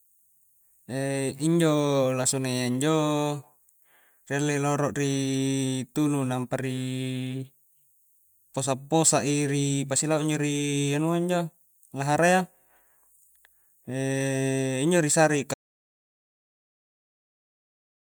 injo lasunayya injo ri alle rolo ri tunu nampa ri posa posa i ri pasi lau i ri anua injo lahara iya injo ri sare